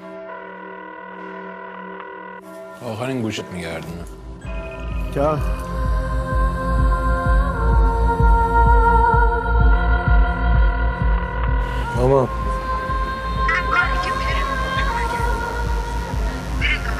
آخرین گوشید میگردونه چا ماما